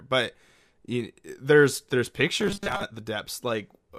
but you, there's there's pictures down at the depths. Like